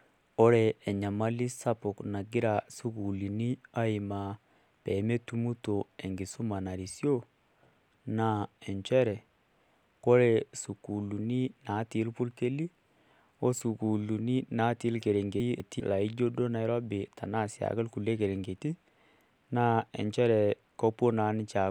Ore enyamali sapuk nagira isukuulini aimaa peemegira isukuulini aimaa peemetumito enkisuma narisio naa inchere ore isukuulini natii irpukeli osukuulini naatii irkerenketi laijio duo nairobi ashua irkulie kerengeti naaa inchere kepuo naa ninche